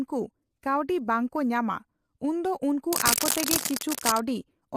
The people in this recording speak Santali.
ᱩᱱᱠᱩ ᱠᱟᱣᱰᱤ ᱵᱟᱝᱠᱚ ᱧᱟᱢᱟ ᱩᱱᱫᱚ ᱩᱱᱠᱩ ᱟᱠᱳᱛᱮᱜᱮ ᱠᱤᱪᱦᱩ ᱠᱟᱣᱰᱤ